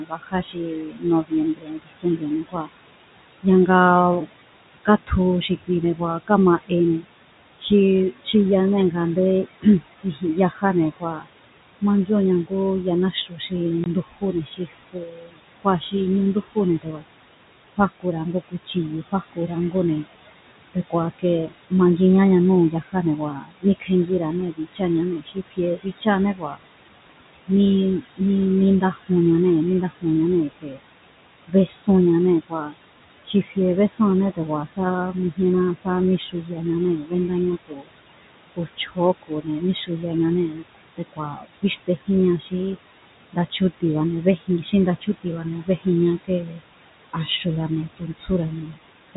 bajá xi nobiembre̱ dicimbre̱ kua̱ ya̱nga katju xi kuine̱ kámaene̱ xi xi yaanée̱ nga a̱ndé tsijien yajáne̱ kua̱ mangíóo̱nña ngú yanáxu̱ xi ndujúne̱ xi jku, ngua̱ xi ñu ndújúne̱ te̱ku̱a̱ fajkura̱a ngú kuchiyu̱ fájkura̱á ngúne̱ te̱ku̱a̱ ke manginñá yánúu̱ yajáne̱ ngua̱ níkjengíra̱anée̱ bicháñanée̱ xi bicháané kua̱ ní níndájunñanée̱ níndájunñánée̱ kee bésúnñanée̱ kua̱ xi fie besúnñanée̱ te̱ku̱a̱ sá sá mijíéná sá níxuyañanee̱ bendáñá ku̱ ku̱ chjo̱ó ku̱ne̱ níxuyañanée̱ te̱ku̱a̱ bíxtejínña xí nda chjúti̱ba̱ne̱ béjin xí nda chjúti̱ba̱ne̱ béjinña kée axu̱bane̱ tuntsjúra̱ne̱